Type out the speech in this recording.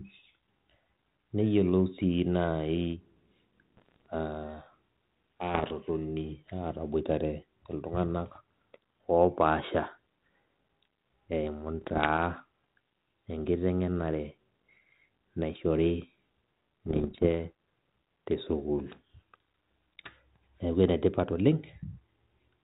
neyiolou si nai atotoni ataboitare iltung'anak opaasha eimu taa enkiteng'enare naishori ninche tesukuul. Neeku enetipat oleng,